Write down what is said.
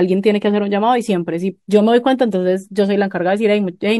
alguien tiene que hacer un llamado y siempre, si yo me doy cuenta, entonces yo soy la encargada de decir, hey, hey,